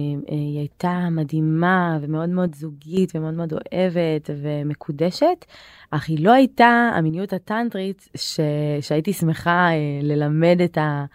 אה, היא הייתה מדהימה ומאוד מאוד זוגית ומאוד מאוד אוהבת ומקודשת, אך היא לא הייתה המיניות הטנטרית ש... שהייתי שמחה אה, ללמד את